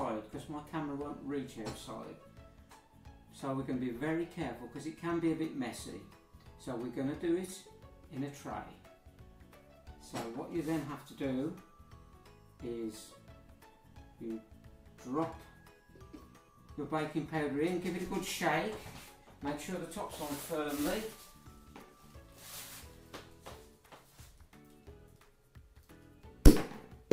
because my camera won't reach outside. So we're going to be very careful because it can be a bit messy. So we're going to do it in a tray. So what you then have to do is you drop your baking powder in, give it a good shake, make sure the top's on firmly.